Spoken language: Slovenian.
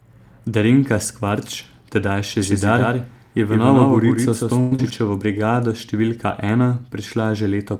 Darinka Škvarč, tedaj še Zidar, je v Novo Gorico s Tomšičevo brigado številka ena prišla že leto